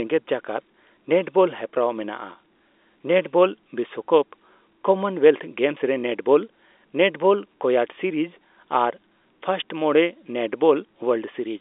ᱡᱮᱜᱮᱫ ᱡᱟᱠᱟᱫ ᱱᱮᱴᱵᱚᱞ ᱦᱮᱯᱨᱟᱣ ᱢᱮᱱᱟᱜᱼᱟ; ᱱᱮᱴᱵᱚᱞ ᱵᱤᱥᱥᱚᱠᱟᱯ, ᱠᱚᱢᱚᱱᱳᱣᱞᱮᱛᱛᱷ ᱜᱮᱢᱥ ᱨᱮ ᱱᱮᱴᱵᱚᱞ, ᱱᱮᱴᱵᱚᱞ ᱠᱳᱭᱟᱰ ᱥᱤᱨᱤᱡ, ᱟᱨ ᱯᱷᱟᱥᱴᱢᱚᱲᱮ ᱱᱮᱴᱵᱚᱞ ᱳᱭᱟᱞᱰ ᱥᱤᱨᱤᱡ